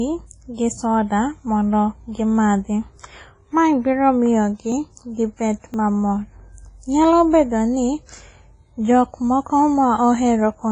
gi soda mondo gimadhi. Mae biromiyogi gibed mamor. Nyalo bedoni jokmoko maohero